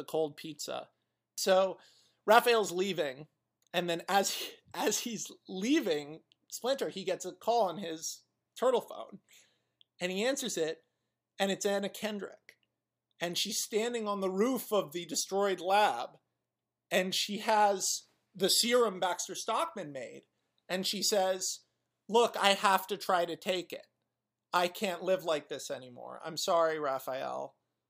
a cold pizza. So Raphael's leaving and then as he, as he's leaving Splinter, he gets a call on his turtle phone, and he answers it, and it's Anna Kendrick, and she's standing on the roof of the destroyed lab, and she has the serum Baxter Stockman made, and she says, "Look, I have to try to take it. I can't live like this anymore. I'm sorry, Raphael."